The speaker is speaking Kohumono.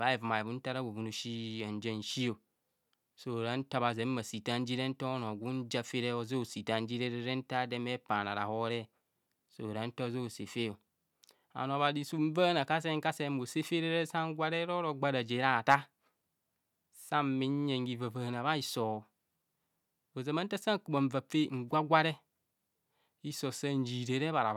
bha hevuma vum nta ra bhoven aoshi hazeng shio. So ra ra nta bha zeng bha saa ithem jire nto onọọ gwu ja fere ozeng osaa ithem jire re, ne, re nte zeng epaana raho re, so ra nto zeng osạạ fe ọ. And obhazi su vaana kasen, kasen, bhosaa fe re sang gwa re, ororo gba raje rathea, sang bhi nyeng hivavaana bhaiso, ozama nta sạạ fe ngwa, gwa re, hiso sa nyire re bhara,